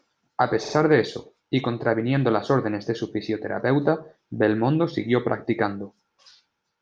A pesar de eso y contraviniendo las órdenes de su fisioterapeuta, Belmondo siguió practicando.